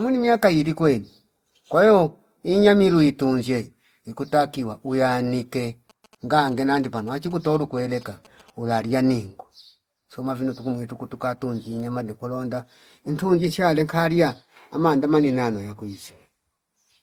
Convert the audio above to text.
amuni miaka ili kwene kwa hio inyamilu itunzshe iku takiwa uyanike ngange nandi pano wachikutolo kweleka ulalia ningo suma vino tuku mwituka tukinzi nema nikolonda intunji sha lenkalia amanda manino yano wekwiza